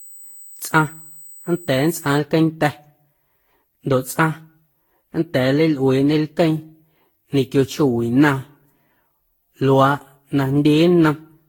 tsꞌaⁿ nnda̱a̱ nntsꞌaaⁿ lqueeⁿnda̱ ndoꞌ tsꞌaⁿ nnda̱a̱ nleilꞌueeꞌñê lqueeⁿ ñequio chjoowiꞌ naaⁿ luaaꞌ na jndye nnom